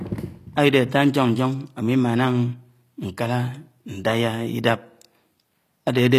áwidé att́a ńchoń ńchon ámi̱ Imana nkalá ńdayá idap, áde ́ádé